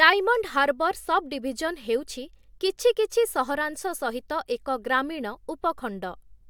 Diamond Harbour subdivision ହେଉଛି କିଛି କିଛି ସହରାଂଶ ସହିତ ଏକ ଗ୍ରାମୀଣ ଉପଖଣ୍ଡ ।